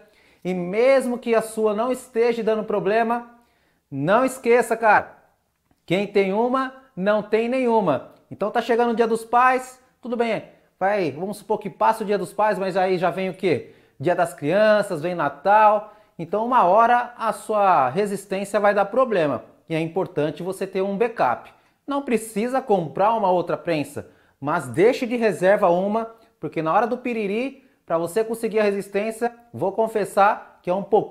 E mesmo que a sua não esteja dando problema, não esqueça, cara. Quem tem uma, não tem nenhuma. Então tá chegando o dia dos pais, tudo bem. Vai, vamos supor que passa o dia dos pais, mas aí já vem o quê? Dia das crianças, vem Natal. Então, uma hora a sua resistência vai dar problema e é importante você ter um backup. Não precisa comprar uma outra prensa, mas deixe de reserva uma, porque na hora do piriri, para você conseguir a resistência, vou confessar que é um pouquinho